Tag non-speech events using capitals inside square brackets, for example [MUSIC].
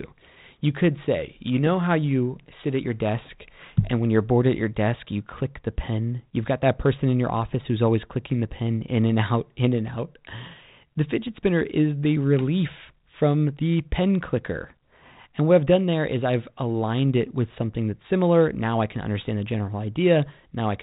You could say, you know how you sit at your desk and when you're bored at your desk, you click the pen. You've got that person in your office who's always clicking the pen in and out, [LAUGHS] in and out. The fidget spinner is the relief from the pen clicker. And what I've done there is I've aligned it with something that's similar. Now I can understand the general idea. Now I can